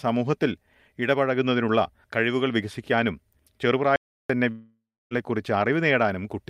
സമൂഹത്തിൽ ഇടപഴകുന്നതിനുള്ള കഴിവുകൾ വികസിക്കാനും ചെറുപ്രായത്തിൽ തന്നെ കാര്യങ്ങളെക്കുറിച്ച് അറിവ് നേടാനും